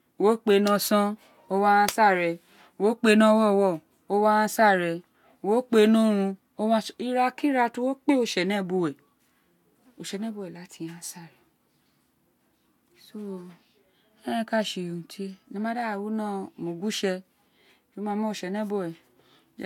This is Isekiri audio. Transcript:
wo kpe ní oson wo kpe ní owowo wo kpe niorun ira kí ira ti wo kpẹ oritsene bume oritsenebuwe k tí eren ka tsi urun tie ene ma da wino énè gu wi itse ejumama je